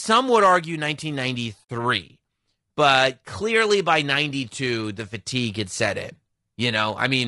some would argue 1993, but clearly by 92, the fatigue had set in. You know, I mean,